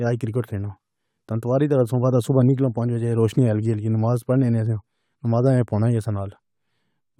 یا کرکٹ کھیلنے۔ تن تو ہر ہی دفعہ صبح نکلا۔ پنج بجے روشنی لگی۔ لگی نماز پڑھنے سے نمازیں پڑھنا ہی سنناٹا۔